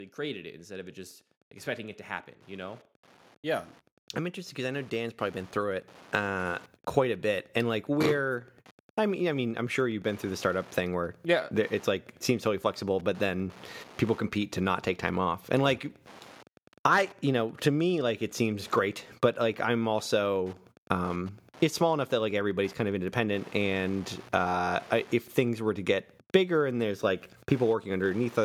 created it instead of it just expecting it to happen, you know? Yeah. I'm interested because I know Dan's probably been through it uh, quite a bit. And like, we're, I mean, I mean, I'm sure you've been through the startup thing where yeah, it's like seems totally flexible, but then people compete to not take time off. And like I, you know, to me like it seems great, but like I'm also um it's small enough that like everybody's kind of independent and uh if things were to get bigger and there's like people working underneath